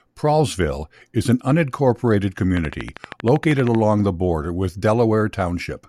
Prallsville is an unincorporated community located along the border with Delaware Township.